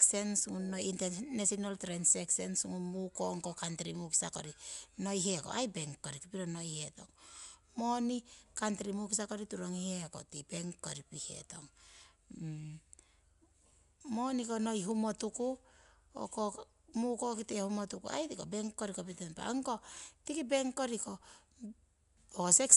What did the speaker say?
ngung noi international transactions ngung, muko ong country mukisa kori ai bank koriki piro noihetong. Moni country mukisakori turongihe ko tii bank kori pihetong. moni ko noi mukokite humotuku o'ko mukokite humotuku tiko bank koriko nopihetong. Impa tiki bank koriki ho section